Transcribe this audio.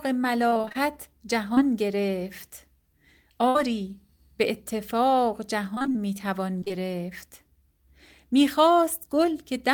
ملاحت جهان گرفت آری به اتفاق جهان میتوان گرفت میخواست گل که